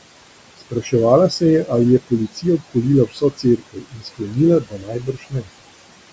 Spraševala se je, ali je policija obkolila vso cerkev, in sklenila, da najbrž ne.